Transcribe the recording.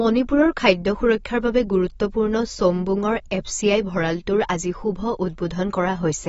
মণিপুৰৰ খাদ্য সুৰক্ষাৰ বাবে গুৰুত্বপূৰ্ণ চৌউমবুং ৰ এফচিআই ভড়ালটোৰ আজি শুভ উদ্বোধন কৰা হৈছে।